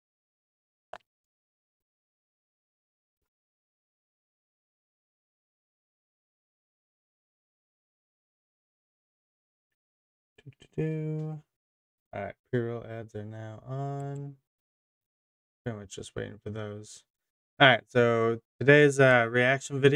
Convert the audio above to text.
do, do, do. All right, pre-roll ads are now on. Pretty much just waiting for those. All right, so today's uh, reaction